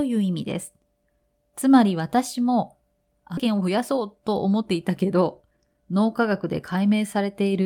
いう意味です。つまり私もあ験を増やそうと思っていたけど、脳科学で解明されている